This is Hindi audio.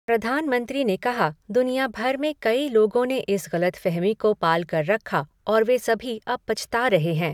प्रधानमंत्री ने कहा, दुनिया भर में, कई लोगों ने इस गलतफहमी को पालकर रखा और वे सभी अब पछता रहे हैं।